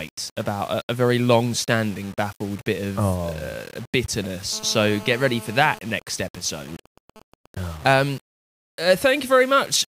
right about a, a very long-standing baffled bit of oh. uh, bitterness. So get ready for that next episode. Oh. Um, uh, thank you very much,